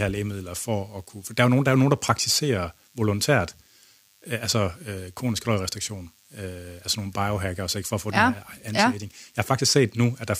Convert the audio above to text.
her lægemidler, for at kunne... For der er jo nogen, der, er jo nogen, der praktiserer volontært, øh, altså øh, kronisk kalorierestriktion, øh, altså nogle biohacker, også, ikke, for at få ja. den her anti ja. Jeg har faktisk set nu, at der er